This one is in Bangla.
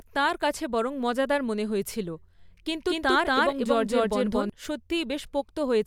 তাঁর কাছে বরং মজাদার মনে হয়েছিল, কিন্তু তাঁর এবং জর্জের বন্ধন সত্যিই বেশ পোক্ত